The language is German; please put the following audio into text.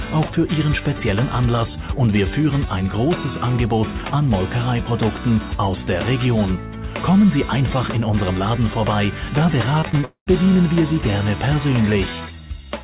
auch für Ihren speziellen Anlass und wir führen ein großes Angebot an Molkereiprodukten aus der Region. Kommen Sie einfach in unserem Laden vorbei, da beraten bedienen wir Sie gerne persönlich.